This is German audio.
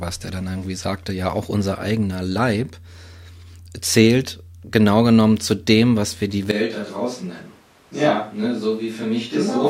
der dann irgendwie sagte, ja, auch unser eigener Leib zählt genau genommen zu dem, was wir die Welt da draußen nennen. Ja. So, ne, so wie für mich das genau.